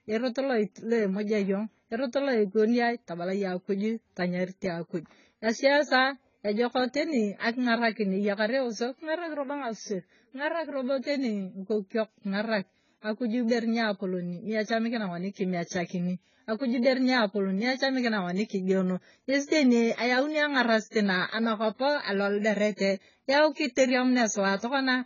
erot la emuja yong, erot la ikoniai tabala yong akuju tanyarite akuj echiesa ejok teni aking’arakin iyakar eweso king’arak robo ng’apuser, king’arak bo teni ng’ikokiok, king’arak. Akuju ibere naipolon niepolon niechamikina ng’oni kimechakini, akuj ibere niapolon niechamikina ng’oni kimechakini akuj ibere niapolon niechamikina ng’oni kigeno ngesi teni ayauni ang’arasit na anakopo aloeldorete yau kiteriemuni suwa